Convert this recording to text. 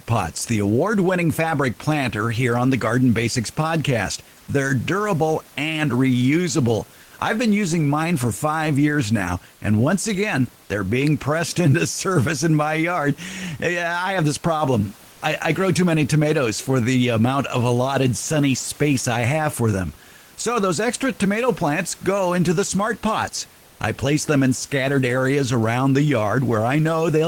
Pots, the award winning fabric planter, here on the Garden Basics podcast. They're durable and reusable. I've been using mine for five years now, and once again, they're being pressed into service in my yard. I have this problem. I, I grow too many tomatoes for the amount of allotted sunny space I have for them. So those extra tomato plants go into the Smart Pots. I place them in scattered areas around the yard where I know they'll